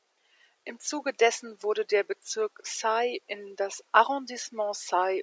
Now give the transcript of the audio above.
Im Zuge dessen wurde der Bezirk Say in das Arrondissement Say